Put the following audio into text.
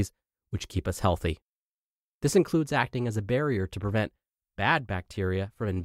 which keep us healthy. This includes acting as a barrier to prevent bad bacteria from